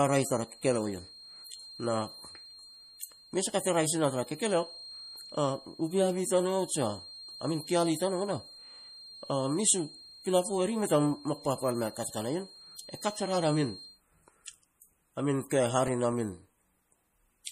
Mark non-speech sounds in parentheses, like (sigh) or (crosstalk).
raraeh tara kekeleo ien. Na mes a ka te raeh si na tara kekeleo, (hesitation) u beabi tanou je a min keali tanou nah, (hesitation) mes u pinapo eri mei ta mok papal mea ka te ka na ien. E kaj ria ru a min, a min ka hare na min,